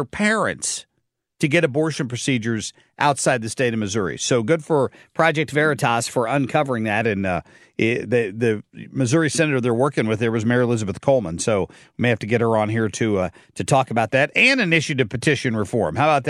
parents to get abortion procedures outside the state of Missouri. So good for Project Veritas for uncovering that. And uh, it, the the Missouri senator they're working with there was Mary Elizabeth Coleman. So we may have to get her on here to uh, to talk about that and an issue to petition reform. How about